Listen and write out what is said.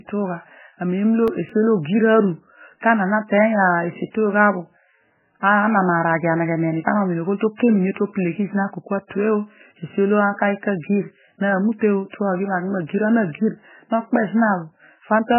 ituugha, amem esi olo ogir arue, ateeny osi ituugha. Ana amaar aghi mesi. Ituugha bho, ana